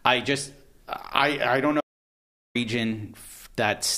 I just I I don't know region that